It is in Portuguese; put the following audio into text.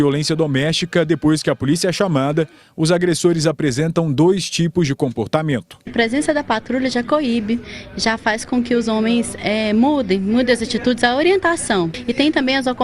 violência doméstica, depois que a polícia é chamada, os agressores apresentam dois tipos de comportamento. A presença da patrulha já coíbe, já faz com que os homens é, mudem, mudem as atitudes, a orientação. E tem também as